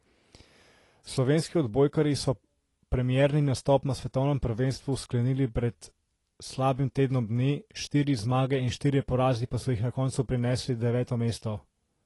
Slovenski odbojkarji so premierni nastop na svetovnem prvenstvu sklenili pred slabim tednom dni, štiri zmage in štirje porazi pa so jim na koncu prinesli deveto mesto.